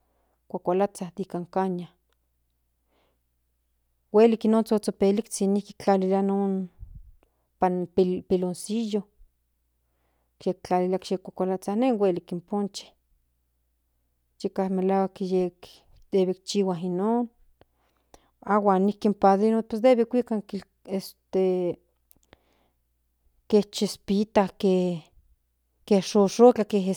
kuakalazah a nika caña huelik noon zhopepelijzhin tlalilia non piloncillo yektlalilia kuakalazha nene huei nen huelik in ponche yeka melahuak yek debe chihua non aguan nipan debe pues debe kuika de kes chispita ke shoshotla ken